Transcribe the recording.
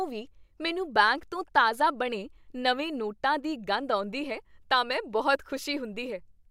ਵੀ ਮੈਨੂੰ ਬੈਂਕ ਤੋਂ ਤਾਜ਼ਾ ਬਣੇ ਨਵੇਂ ਨੋਟਾਂ ਦੀ ਗੰਧ ਆਉਂਦੀ ਹੈ ਤਾਂ ਮੈਂ ਬਹੁਤ ਖੁਸ਼ੀ ਹੁੰਦੀ ਹੈ।